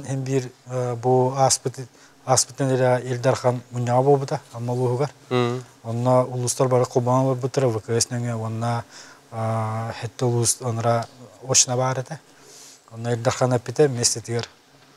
әм бір бұл аспыты аспытын эле Ильдархан муньяга улустар бары кубан болбутыр, ВКСнеге онна хетте улус онра ошна бар Онна апите